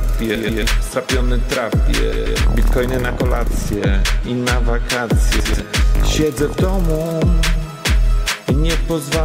trapie Strapiony trapie Bitcoiny na kolację i na wakacje Siedzę w domu i nie pozwalam